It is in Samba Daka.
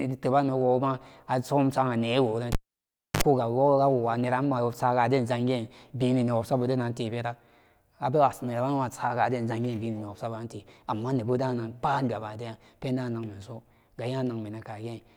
iteban asum sáán mewoburen isagaden jange newobsa budan awawo nedentebera abewaneran asagaden jange bi newob sabo dennamte amman ne bu dannan pat gaba daya pendan nagmenso gaya nagmenen kagige